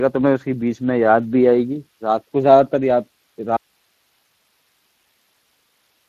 तुम्हें उसकी बीच में याद भी आएगी रात को ज्यादातर याद रात